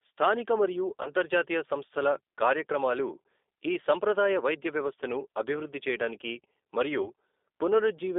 స్థానిక మరియు అంతర్జాతీయ సంస్థల కార్యక్రమాలు ఈ సంప్రదాయ వైద్య వ్యవస్థను అభివృద్ధి చేయడానికి మరియు